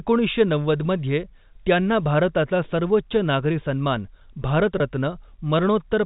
एकोणीसशे नव्वद मध्ये त्यांना भारताचा सर्वोच्च नागरी सन्मान, भारतरत्न, मरणोत्तर